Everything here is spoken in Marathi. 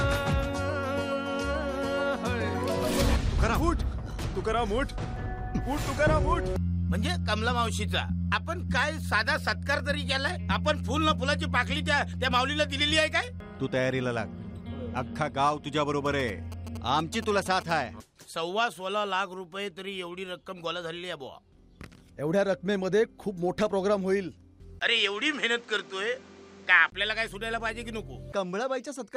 मुठ तु करा उठ म्हणजे कमला मावशीचा आपण काय साधा सत्कार तरी केलाय आपण फुल ना फुलाची पाकळी त्या त्या माऊलीला दिलेली आहे काय तू तयारीला लाग अख्खा गाव तुझ्या बरोबर आहे आमची तुला साथ आहे सव्वा सोळा लाख रुपये तरी एवढी रक्कम गोला झालेली आहे बुवा एवढ्या रकमेमध्ये खूप मोठा प्रोग्राम होईल अरे एवढी मेहनत करतोय का आपल्याला काय सुटायला पाहिजे की नको कमळाबाईच्या